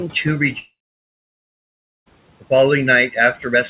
two rejoined the following night after